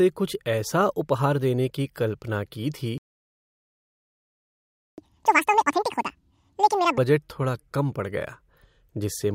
कुछ ऐसा उपहार देने की कल्पना की थी जो वास्तव में ऑथेन्टिक होती, लेकिन मेरा बजट थोड़ा कम पड़ गया जिससे